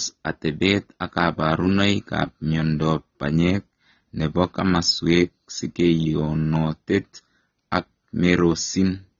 atepeet ak kaparunoik ap miondoop panyeek ,nepoo komasweek sekeionotet ak Merosiiin